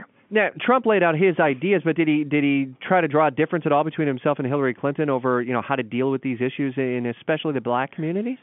Now, Trump laid out his ideas, but did he did he try to draw a difference at all between himself and Hillary Clinton over you know how to deal with these issues in especially the black communities?